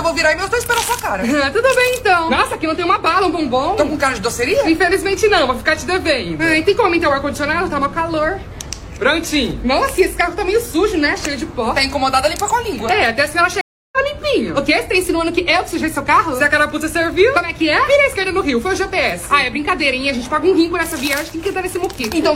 vou virar e meus dois pela sua cara. Tudo bem então. Nossa, aqui não tem uma bala, um bombom. Tô com cara de doceria? Infelizmente não, vou ficar te devendo. Ai, ah, tem como então o ar-condicionado? Tá mó calor. Prontinho. Nossa, e esse carro tá meio sujo, né? Cheio de pó. Tá incomodada limpa com a língua. É, até se ela chegar limpinho. O quê? Você tá insinuando que eu sujei seu carro? Se a carapuça serviu. Como é que é? Vira a esquerda no rio, foi o GPS. Ah, é brincadeira, hein? A gente paga um rim por essa viagem, tem que dar esse moquito. Então